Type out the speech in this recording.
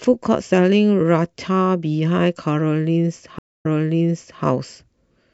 food court selling Raita behind Carolyn's house